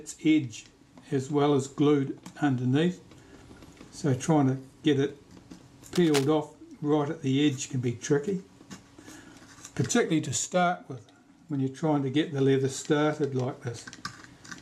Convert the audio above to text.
its edge as well as glued underneath. So trying to get it peeled off right at the edge can be tricky, particularly to start with when you're trying to get the leather started like this.